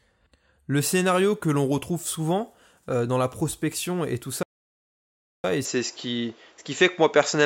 le scénario que l'on retrouve souvent euh, dans la prospection et tout ça, et c'est ce qui, ce qui fait que moi personnellement